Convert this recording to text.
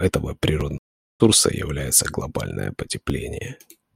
этого природного ресурса является глобальное потепление.